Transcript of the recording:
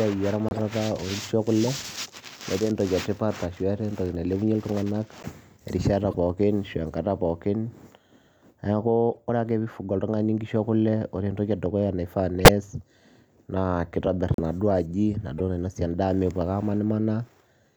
esiai eramatata onkishu ekule, netaa entoki etipat ashu etaa entoki nailepunye iltung'anak irishata pookin, ashu enkata pookin, neeku ore ake pi fuga oltung'ani inkishu ekule, ore entoki edukuya naifaa nees, naa kitobir inaduo aji, enaduo nainosie endaa amu mepuo ake amanimanaa,